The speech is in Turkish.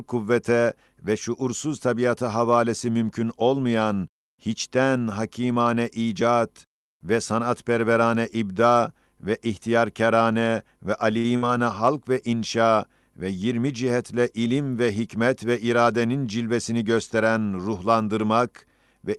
kuvvete ve şuursuz tabiata havalesi mümkün olmayan, hiçten hakimane icat ve sanatperverane ibda ve ihtiyarkerane ve alimane halk ve inşa ve 20 cihetle ilim ve hikmet ve iradenin cilvesini gösteren ruhlandırmak ve